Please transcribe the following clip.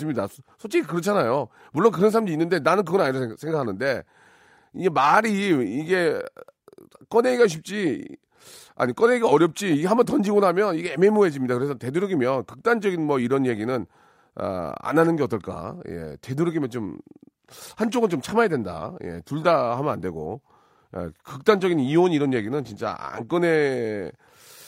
않습니다. 솔직히 그렇잖아요. 물론 그런 사람도 있는데 나는 그건 아니라 생각하는데 이게 말이 이게 꺼내기가 쉽지 아니 꺼내기가 어렵지 이게 한번 던지고 나면 이게 애매모호해집니다. 그래서 되도록이면 극단적인 뭐 이런 얘기는 아, 안 하는 게 어떨까? 예, 되도록이면 좀 한쪽은 좀 참아야 된다. 예, 둘 다 하면 안 되고 예, 극단적인 이혼 이런 얘기는 진짜 안 꺼냈으면